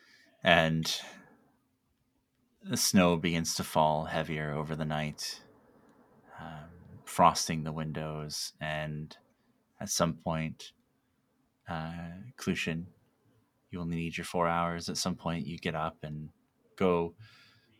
and the snow begins to fall heavier over the night um, frosting the windows and at some point uh, Clucion you only need your four hours. At some point, you get up and go